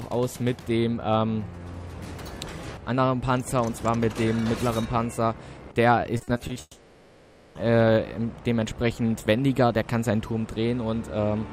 auch aus mit dem ähm, anderen Panzer, und zwar mit dem mittleren Panzer der ist natürlich äh, dementsprechend wendiger, der kann seinen Turm drehen und ähm,